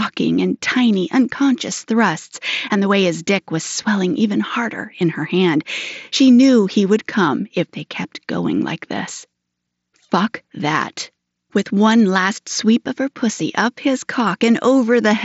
rocking in tiny, unconscious thrusts, and the way his dick was swelling even harder in her hand. She knew he would come if they kept going like this. Fuck that. With one last sweep of her pussy up his cock and over the